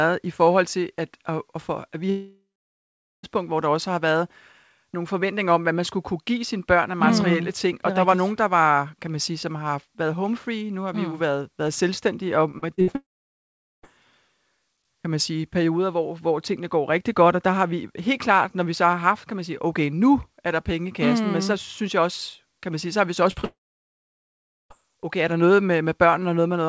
i forhold til, at, at, at, for, at vi tidspunkt, hvor der også har været nogle forventninger om, hvad man skulle kunne give sine børn af mm. materielle mm. ting. Og der var nogen, der var, kan man sige, som har været home free. Nu har vi mm. jo været, været selvstændige, og det følger kan man sige, perioder, hvor, hvor tingene går rigtig godt, og der har vi helt klart, når vi så har haft, kan man sige, okay, nu er der penge i kassen, mm. men så synes jeg også, kan man sige, så har vi så også okay, er der noget med, med børn og noget med noget